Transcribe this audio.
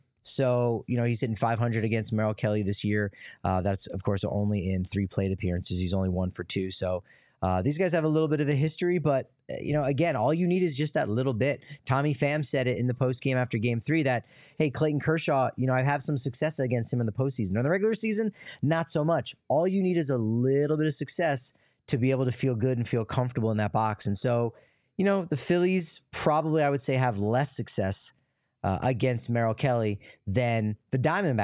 so, you know, he's hitting 500 against Merrill Kelly this year. Uh, that's, of course, only in three plate appearances. He's only one for two. So, uh, these guys have a little bit of a history, but uh, you know, again, all you need is just that little bit. Tommy Pham said it in the post game after Game Three that, hey, Clayton Kershaw, you know, I have some success against him in the postseason. In the regular season, not so much. All you need is a little bit of success to be able to feel good and feel comfortable in that box. And so, you know, the Phillies probably, I would say, have less success uh, against Merrill Kelly than the Diamondbacks